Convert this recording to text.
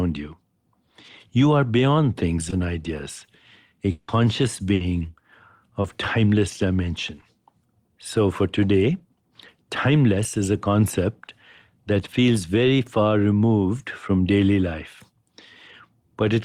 you. You are beyond things and ideas, a conscious being of timeless dimension. So, for today, timeless is a concept that feels very far removed from daily life. But it